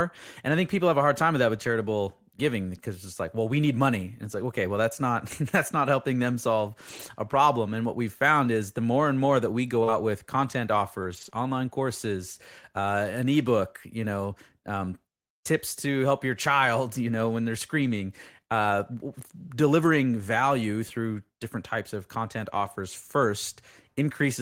and I think people have a hard time with that with charitable giving because it's like well we need money and it's like okay well that's not that's not helping them solve a problem and what we've found is the more and more that we go out with content offers online courses uh, an ebook you know um, tips to help your child, you know, when they're screaming, uh, delivering value through different types of content offers first increases